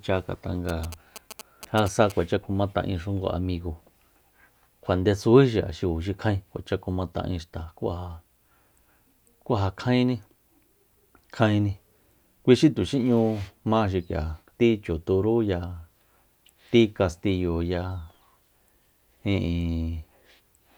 kucha ngat'a nga ja sa kuacha kumata'enxu ngu amigo kjua ndesují xi'a xikuaxikjaen kuacha kuma ta'en xta kú ja- kú ja kjaenni- kjaenni kuixi tuxi n'ñu ma xik'ia tí chu turúya tí kastiyoya ijin